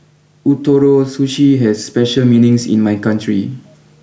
Ootoro Sushi has special meanings in my country